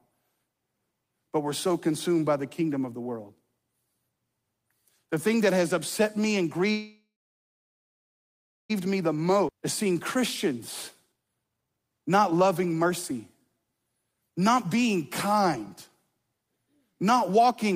but were so consumed by the kingdom of the world. The thing that has upset me and grieved me the most is seeing Christians not loving mercy, not being kind, not walking